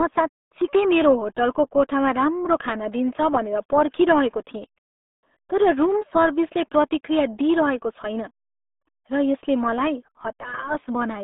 म साँच्चिकै मेरो होटलको कोठामा राम्रो खाना दिन्छ भनेर पर्खिरहेको थिएँ, तर रुम सर्भिसले प्रतिक्रिया दिइरहेको छैन र यसले मलाई हताश बनायो।